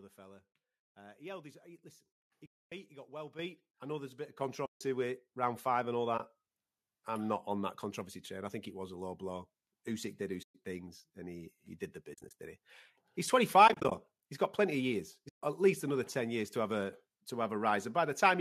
other fella. Uh, he held his. He, listen, he beat. He got well beat. I know there's a bit of controversy with round five and all that. I'm not on that controversy train. I think it was a low blow. Usyk did Usyk things, and he he did the business, did he? He's 25 though. He's got plenty of years. He's at least another 10 years to have a to have a rise. And by the time